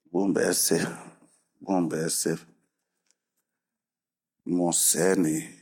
bun bɛse bun bɛse musɛni